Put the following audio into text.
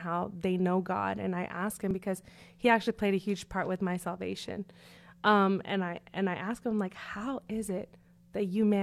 how they know God and I ask him because he actually played a huge part with my salvation. Um, and I and I ask him like how is it that you